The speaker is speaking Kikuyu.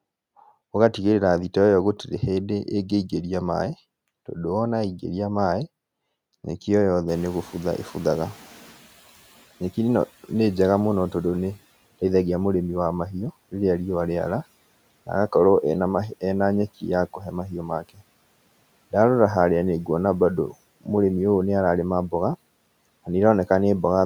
ũgatigĩrĩrĩra thito ĩyo gũtirĩ hĩndĩ ĩngĩingĩria maĩ tondũ wona yaingĩria maĩ, nyeki ĩyo yothe nĩ gũbutha ĩbuthaga. Nyeki ĩno nĩ njega mũno tondũ nĩ ĩteithagia mũrĩmi wa mahiũ rĩrĩa rĩua rĩara na agakorwo ena nyeki ya kũhe mahiũ make. Ndarora harĩa nĩ nguona bando mũrĩmi ũyũ nĩ ararĩma mboga, na nĩ ironeka nĩ mboga